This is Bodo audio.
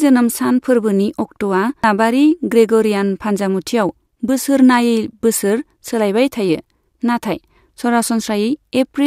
जोनोम सान फोरबोनि अक्ट'आ सोनाबारि ग्रेगरियान फान्जामुथियाव बोसोर नायै बोसोर सोलायबाय थायो, नाथाय सरासनस्रायै एप्रिल